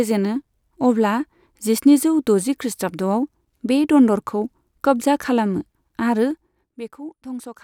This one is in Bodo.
फेजेनो, अब्ला जिस्निजौ द'जि खृष्टाब्दआव बे दन्दरखौ कब्जा खालामो आरो बेखौ धंस